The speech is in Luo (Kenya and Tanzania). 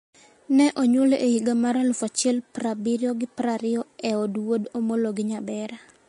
Ne onyuole e higa mar 1720 e od Wuod Omolo gi Nyabera.